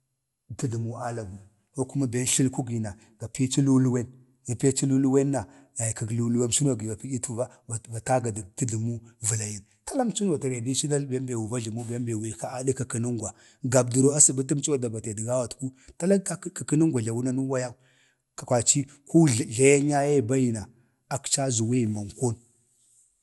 tədəmu alagu. kokuma ben tləlkugi na ga pii leu luluwen, ga peci lulu wenna, yaykəg luluwensəno vataga dək tədəmu va vəlayim. tala əmcəno traditional bem be wa va jlamu bee wii ka alik kəkənəngwa, gabdari asbətəm co da bate i gawatku, tala kəkənəngwa jlawu nanuuwa yau kwaci ko jlayan yaye bagi na, akci azuwegi mankon